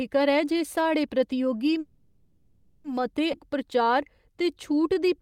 फिकर ऐ जे साढ़े प्रतियोगी मते प्रचार ते छूट दी